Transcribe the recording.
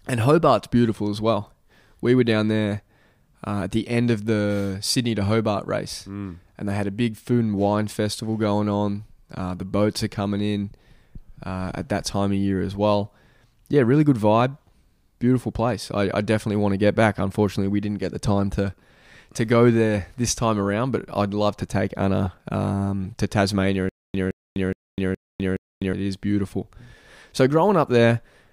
And Hobart's beautiful as well. We were down there uh, at the end of the Sydney to Hobart race, mm. and they had a big food and wine festival going on. Uh, the boats are coming in uh, at that time of year as well. Yeah, really good vibe, beautiful place. I, I definitely want to get back. Unfortunately, we didn't get the time to to go there this time around, but I'd love to take Anna um, to Tasmania It is beautiful. So growing up there,